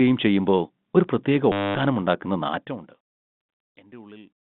ചെയ്യുമ്പോ ഒരു പ്രത്യേക ഓക്കാനം ഉണ്ടാക്കുന്ന നാറ്റം ഉണ്ട്, എന്റെ ഉള്ളിൽ